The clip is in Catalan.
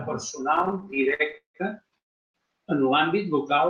personal directe en l'àmbit local